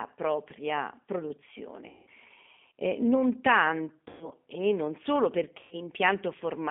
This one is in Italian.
propria produzione. Eh, non tanto e non solo perché l'impianto formale